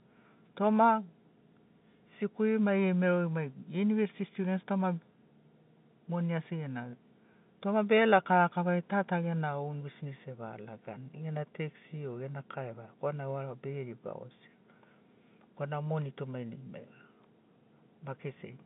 toma sikuli maigeri merori maigeri iunivesti student toma moni asi enarini toma be lakalakagoi ta ta gena oun bisnis evalagani gena texi o gena kara evalagani korana varau beriba gosi korana moni tu mainai maiga makesi ai